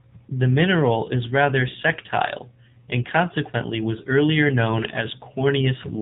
The mineral is rather sectile, and consequently was earlier known as corneous